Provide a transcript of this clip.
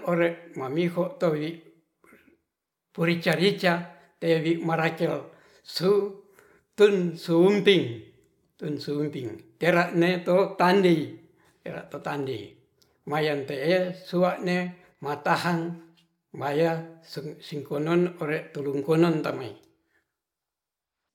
ore mamiho toi rica-rica tewi marakel sop tun suwunting. tun suwuting tera neto tandei, tera to tandei mayen te'e suane matahang maya sun singkonon ore turungkunun tamae.